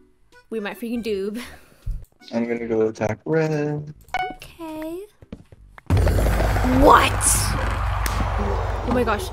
We might freaking doob. I'm gonna go attack red. Okay. What? Oh my gosh.